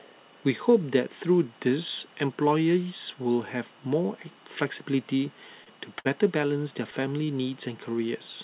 we hope that through these employees will have more flexibility to better balance their family needs and careers